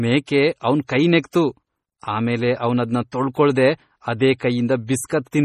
ಮೇಕೆ ಅವ್ನ್ ಕೈ ನೆಕ್ತು, ಆಮೇಲೆ ಅವ್ನದ್ನ ತೊಳ್ಕೊಳ್ದೇ ಅದೇ ಕೈಯಿಂದ ಬಿಸ್ಕತ್